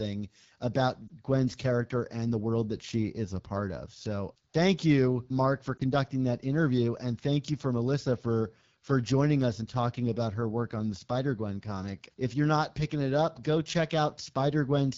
about Gwen's character and the world that she is a part of. So thank you, Mark, for conducting that interview, and thank you for Melissa for for joining us and talking about her work on the Spider Gwen comic. If you're not picking it up, go check out Spider Gwen